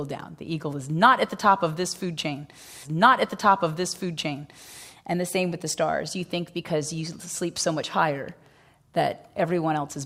down. The eagle is not at the top of this food chain. And the same with the stars. You think because you sleep so much higher that everyone else is